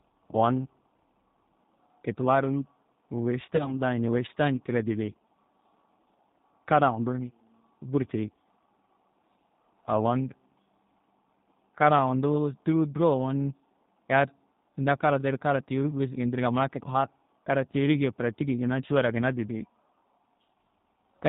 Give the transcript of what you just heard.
ogon kei tumar universita hunda universita ni tira didi. Kara hunduu ni buru tîri. Ogon kara hunduu tîruu duro ogon kiyaa ru tinda kara dêri tîyoorig bes geendireŋa mura keyi tumar kara tîyoorig ye peratig ye cûu ara ginna didi. Te